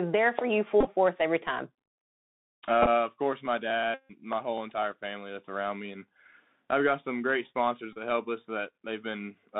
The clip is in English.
there for you full force every time? Uh, of course, my dad my whole entire family that's around me. And I've got some great sponsors that help us that they've been